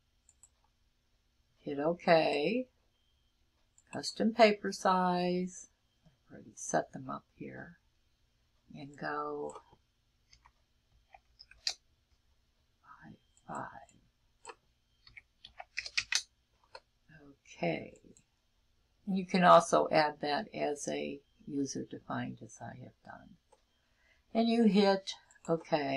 Hit OK. Custom paper size. I've already set them up here. And go 5. Okay. You can also add that as a user defined as I have done. And you hit OK.